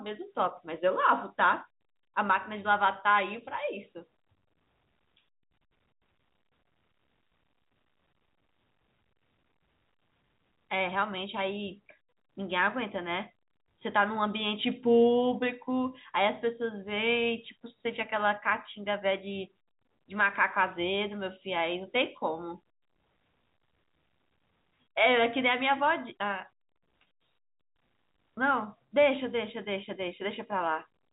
mesmo top, mas eu lavo, tá? A máquina de lavar tá aí pra isso. É, realmente, aí ninguém aguenta, né? Você tá num ambiente público, aí as pessoas veem, tipo, você sente aquela catinga velha de, de macaco azedo, meu filho, aí não tem como. É, é que nem a minha avó. di- Ah, não, deixa, deixa, deixa, deixa, deixa pra lá.